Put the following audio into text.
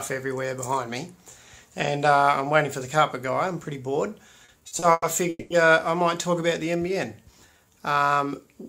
everywhere behind me. And uh, I'm waiting for the carpet guy. I'm pretty bored. So I figure I might talk about the MBN. Um,